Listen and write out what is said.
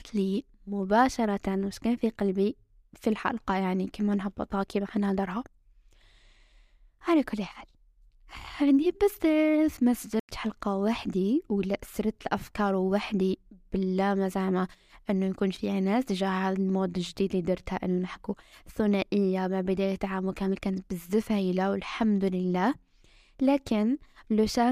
مباشرة وش كان في قلبي في الحلقة يعني كيما نهبطها كيما حنهدرها على كل حال عندي بزاف ما سجلت حلقة وحدي ولا سرت الأفكار وحدي باللامة زعما انه يكون في ناس جا هاد المود الجديد اللي درتها انه نحكو ثنائية مع بداية عام كامل كانت بزاف هايلة والحمد لله لكن لو شارم